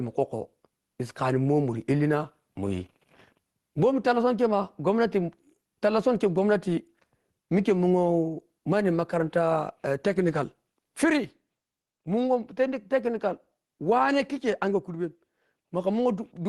kwokwo issi khanina wunun wah mudhi illina munyi bomi talla sonkhe ma gomnati talla sunkhe gomnati mikhe munwo manni makaranta technical free munwo techni technical wahhni kikkhe makha munwo